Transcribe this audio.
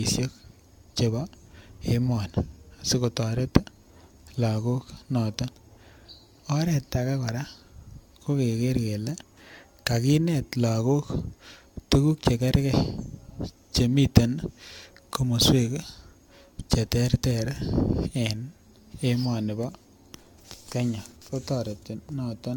chepo emoni sikotoret lakok noton, kora kokeker kele kakinet lakok tukuk chekerge chemiten komoswek cheterter en emoni bo kenya kotoreti noton